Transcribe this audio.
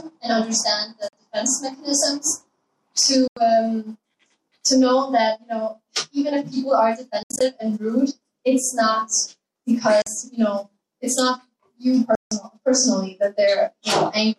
and understand the defense mechanisms to um, to know that you know even if people are defensive and rude, it's not because you know it's not you personal personally that they're you know, angry